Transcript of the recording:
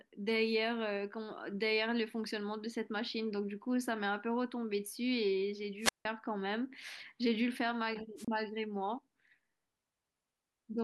derrière, euh, comment- derrière le fonctionnement de cette machine. Donc, du coup, ça m'est un peu retombé dessus et j'ai dû faire quand même. J'ai dû le faire malgré, malgré moi.